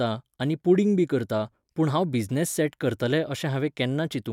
आनी पुडिंग बी करतां, पूण हांव बिझनस सेट करतलें अशें हांवें केन्ना चिंतूंक